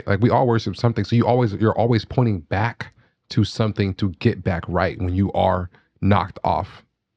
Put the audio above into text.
Like we all worship something. So you always you're always pointing back to something to get back right when you are knocked off